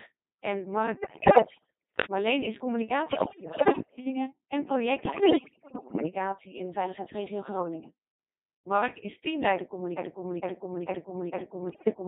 en Mark Dijkhuis. Marleen is communicatieadviseur aardbevingen en projectleider risicocommunicatie in de veiligheidsregio Groningen. Mark is teamleider communicatie